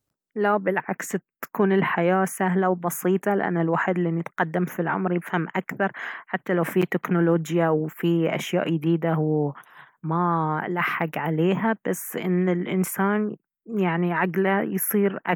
لا بالعكس تكون الحياة سهلة وبسيطة لأنه الوحيد الي يتقدم في العمر يفهم أكثر حتى لو فيه تكنولوجيا وفيه أشياء يديدة وهو ما لحق عليها بس إن الإنسان يعني عقله يصير